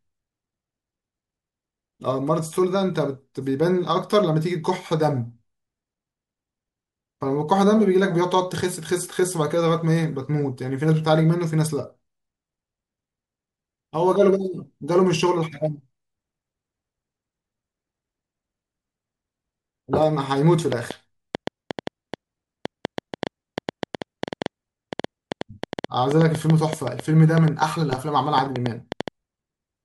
آه، مرض السل ده انت بت... بيبان اكتر لما تيجي كح دم فلما كح دم بيجي لك بيقعد تقعد تخس تخس تخس وبعد كده لغايه ما ايه بتموت يعني في ناس بتعالج منه وفي ناس لا هو جاله بقى- جاله من الشغل الحرام لا انا هيموت في الاخر عايز أقول لك الفيلم تحفه الفيلم ده من احلى الافلام عملها عادل امام